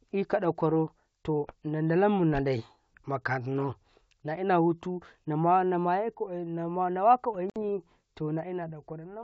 aika ɗaƙwaro to nan dala nadai akannau naina futuna mayika na maka ƙwayinyi to naina da ƙwara nama